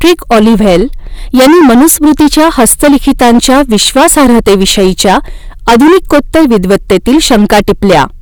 Olivelle यांनी मनुस्मृतीच्या हस्तलिखितांच्या विश्वासार्हतेविषयीच्या आधुनिकोत्तर विद्वत्तेतील शंका टिपल्या.